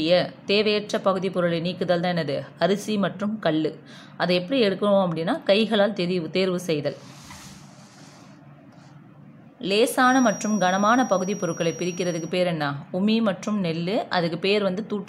தேவையற்ற பகுதி பொருளை நீக்குதல் தான் என்னது அரிசி மற்றும் கல் அதை எப்படி எடுக்கணும் அப்படின்னா கைகளால் தெரிவு தேர்வு செய்தல் லேசான மற்றும் கனமான பகுதி பொருட்களை பிரிக்கிறதுக்கு பேர் என்ன உமி மற்றும் நெல் அதுக்கு பேர் வந்து